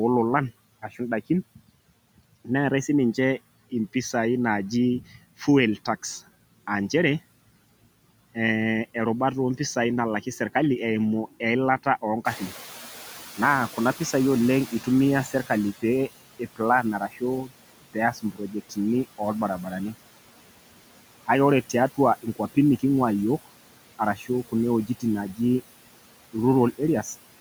oo lolan ondaikin, naa ore sii mpisai naaji fuel tax naa erubata oo mpisai naalaki serkali eimu eilata oo ngarin naa kuna pisai eitumiya serkali oleng pee eipulaan ilbarabarani ,kake ore tiatua nkuapi nikitii aashu kulie wuejitin naaji rural areas